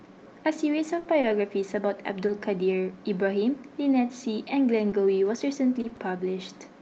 a series of biographies about Abdul Kadir Ibrahim Lynnette Seah and Glen Goei was recently published